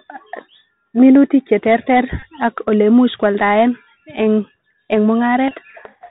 minutik cheterter ak ole imuch kwaldais eng mungaret